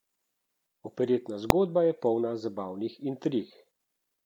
Operetna zgodba je polna zabavnih intrig.